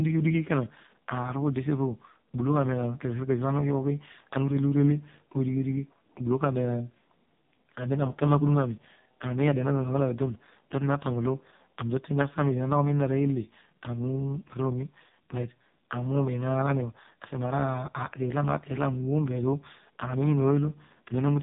ha abellogha oehaah kezo kezo ona orele urehe urollogha reerary, arvenani kermaghuduro obohotami voy aveidon ami tatueri ator zaroi antni tasarme diam amogho taitran arory ele afara wravicon dishikua roikoki afgeral edusnobho